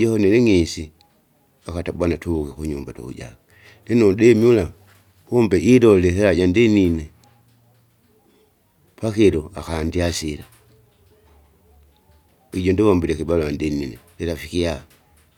johonele ing'isi akata bwana tuwuke kunyumba tuvujage. Lino undimula kumbe ilole ihera jandinnine, pakilo akandyasila, ijo ndivombile ikibarura ndinnine irafiki yake,